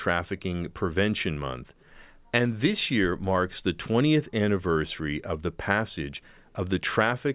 Trafficking Prevention Month, and this year marks the 20th anniversary of the passage of the Trafficking